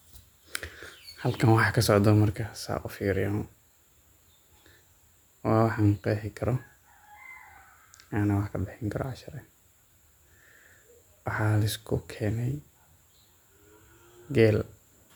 Halkaan waxaa ka socdo: markaan sidaas u fiiriyo waa wax aan qeexi karo oo ah waax laga bixinayo. Waxaa la isku keenay geel